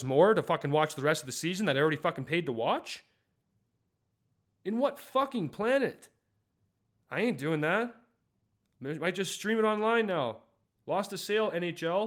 more to fucking watch the rest of the season that I already fucking paid to watch? In what fucking planet? I ain't doing that. I might just stream it online now. Lost a sale, NHL.